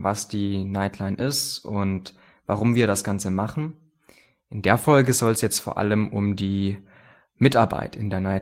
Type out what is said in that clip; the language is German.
was die Nightline ist und warum wir das Ganze machen. In der Folge soll es jetzt vor allem um die Mitarbeit in der Nightline